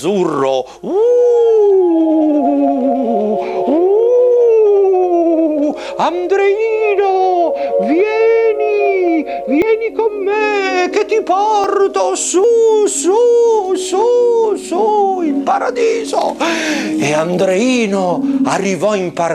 azzurro. Uh, uh, Andreino! porto su, su, su, su, in paradiso. E Andreino arrivò in